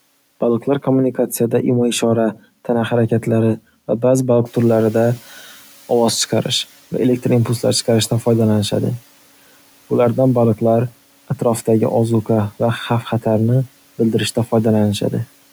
Baliqlar kommunikatsiyada imoishora, tana harakatlari va ba'zi baliq turlarida ovoz chiqarish va elektr impulslar chiqarishdan foydalanishadi. Bulardan baliqlar atrofdagi ozuka va xavfxatarni bildirishda foydalanishadi.